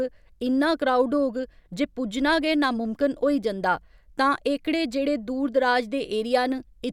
इन्ना क्राऊड होग जे पुज्जना गै नामुमकिन होई जंदा तां एह्कड़े जेह्ड़े दूर दराज दे एरि्या न